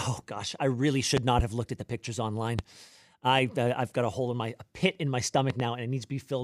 oh gosh, I really should not have looked at the pictures online. I, have uh, got a hole in my pit in my stomach now, and it needs to be filled